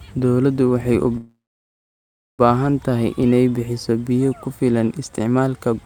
Dawladdu waxay u baahan tahay inay bixiso biyo ku filan isticmaalka